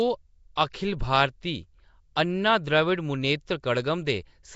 ओह्‌‌ अखिल भारती अन्ना द्रविड़ मुनेत्र कड़गम दे